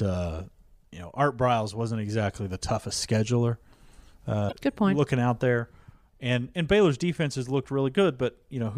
uh, you know. Art Briles wasn't exactly the toughest scheduler. Uh, good point. Looking out there, and and Baylor's defenses looked really good, but you know